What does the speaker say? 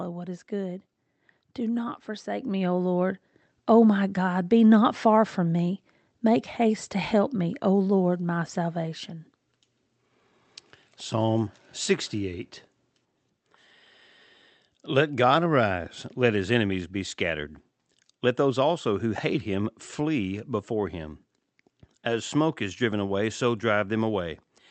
what is good. Do not forsake me, O Lord. O my God, be not far from me. Make haste to help me, O Lord, my salvation. Psalm 68. Let God arise, let his enemies be scattered. Let those also who hate him flee before him. As smoke is driven away, so drive them away.